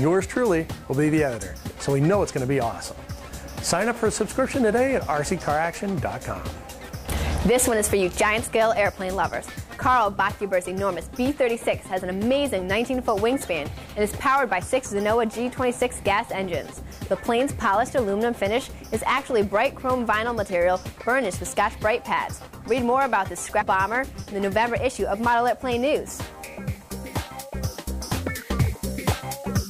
yours truly will be the editor, so we know it's going to be awesome. Sign up for a subscription today at rccaraction.com. This one is for you giant-scale airplane lovers. Carl Bakuber's enormous B-36 has an amazing 19-foot wingspan and is powered by six Zenoah G26 gas engines. The plane's polished aluminum finish is actually bright chrome vinyl material furnished with Scotch-Brite pads. Read more about this scratch-built bomber in the November issue of Model Airplane News.